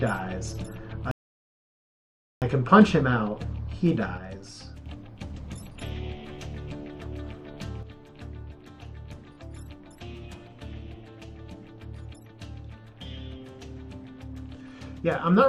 dies. I can punch him out, he dies. Yeah, I'm not